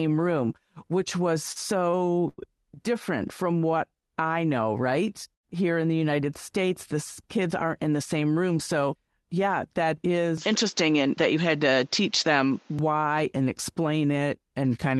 room, which was so different from what I know, right? Here in the United States, the kids aren't in the same room. So yeah, that is interesting and in that you had to teach them why and explain it and kind